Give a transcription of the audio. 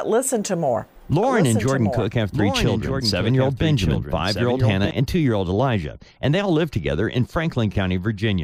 listen to more. Lauren and Jordan Cook have three children seven year old Benjamin, five year old Hannah, and two year old Elijah, and they all live together in Franklin County, Virginia.